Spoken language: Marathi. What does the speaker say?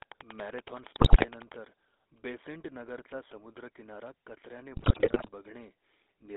मॅरेथॉन स्पर्धेनंतर बेसेंट नगरचा समुद्रकिनारा कचऱ्याने भरलेला बघणे